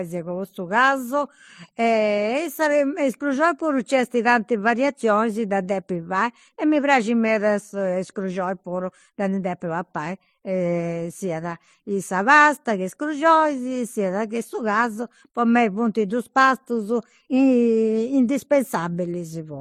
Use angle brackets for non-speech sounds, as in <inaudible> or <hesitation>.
po custu casu. E <hesitation> is cruxonis puru nc'est tanti variazionis de depi <unintelligible> e mi praxit meda sa <hesitation> is cruxonis puru de ndi depi papai siat in sa pasta che is cruxonis, siat che su casu po mei funt dus pastus indispensabilis